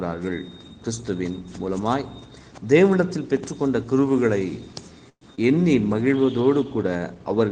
கிறிஸ்துவின் மூலமாய் தேவனிடத்தில் பெற்றுக்கொண்ட குருவுகளை எண்ணி மகிழ்வதோடு கூட அவர்கள்